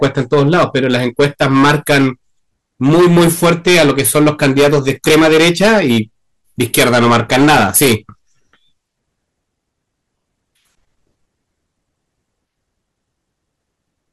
encuestas en todos lados, pero las encuestas marcan muy, muy fuerte a lo que son los candidatos de extrema derecha y de izquierda no marcan nada, sí.